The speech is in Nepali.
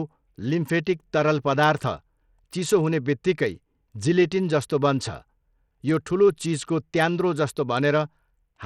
लिम्फेटिक तरल पदार्थ चिसो हुने बित्तिकै जिलेटिन जस्तो बन्छ, यो ठुलो चिजको त्यान्द्रो जस्तो बनेर